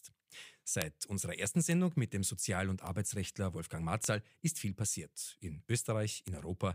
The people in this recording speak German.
Seit unserer ersten Sendung mit dem Sozial- und Arbeitsrechtler Wolfgang Marzal ist viel passiert. In Österreich, in Europa,